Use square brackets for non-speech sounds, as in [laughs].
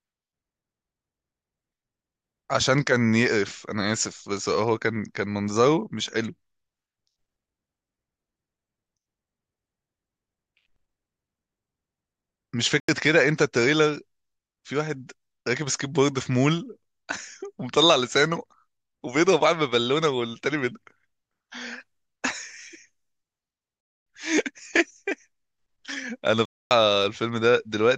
عشان كان يقرف انا اسف بس هو كان كان منظره مش حلو مش فكره كده انت التريلر في واحد راكب سكيب بورد في مول ومطلع لسانه وبيضرب واحد ببالونه والتاني بيض... [laughs] انا بصراحه الفيلم ده دلوقتي